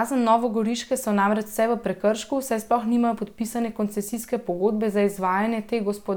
Razen novogoriške so namreč vse v prekršku, saj sploh nimajo podpisane koncesijske pogodbe za izvajanje te